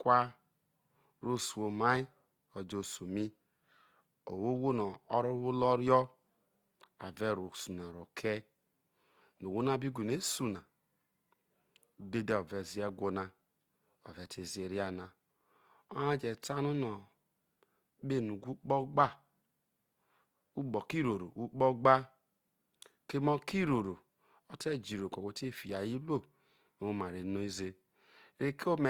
okwa re̱ o su omai o̱jo̱ osu mai o̱ro̱ ohwo no̱ o wo ohro rio̱ ave̱ rro osu na rokei yo̱ ohwona bigi rie suna udhedhe o̱ve̱ jo̱ ewho na, o̱ve̱ te zio̱ ona na o̱ye a je ta no no̱ kpeno uwho kpe ogbe ukpo okiroro ukpo gba keme oki roro o̱ te̱ jiroro ke̱ owhe̱ whe te̱ fi a ho imo ewoma reno, ze reko